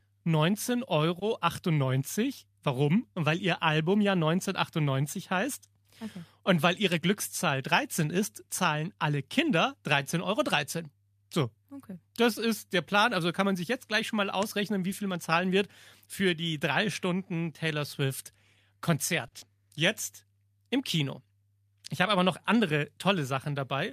19,98 Euro. Warum? Weil ihr Album ja 1998 heißt. Okay. Und weil ihre Glückszahl 13 ist, zahlen alle Kinder 13,13 Euro. 13. So. Okay. Das ist der Plan. Also kann man sich jetzt gleich schon mal ausrechnen, wie viel man zahlen wird für die drei Stunden Taylor Swift Konzert. Jetzt im Kino. Ich habe aber noch andere tolle Sachen dabei.